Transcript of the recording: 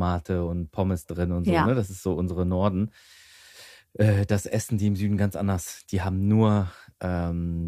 Tomate und Pommes drin und so. Ja. Ne? Das ist so unsere Norden. Äh, das essen die im Süden ganz anders. Die haben nur, ähm,